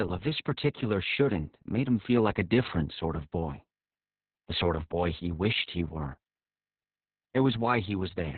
of this particular shouldn't made him feel like a different sort of boy, the sort of boy he wished he were. It was why he was there.